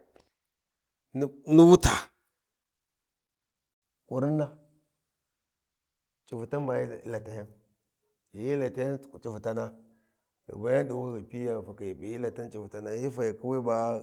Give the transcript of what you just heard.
mun wuta, ƙurinna, C’i futan ba hyi latayan, ghi hyi Latayan C’ifitana ghi bayan ɗi wuha ghi Piyiya, ghi fakhi ghi pu hyi latan C’ifutana, hyi fayi kuwi ba